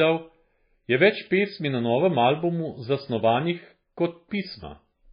je več pesmi na novem albumu zasnovanih kot pisma.